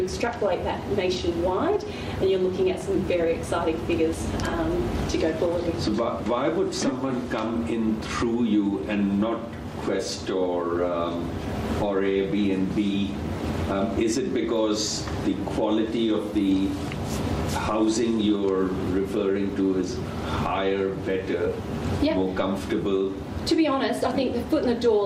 extrapolate that nationwide, and you're looking at some very exciting figures um, to go forward. With. So why, why would someone come in through you and not Quest or um, or Airbnb? Um, is it because the quality of the housing you're referring to is higher, better, more comfortable. To be honest, I think the foot in the door